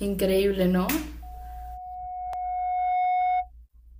increíble, ¿no?